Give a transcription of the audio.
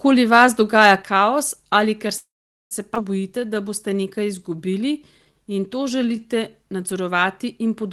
okoli vas dogaja kaos ali ker se bojite, da boste nekaj izgubili, in to želite nadzorovati in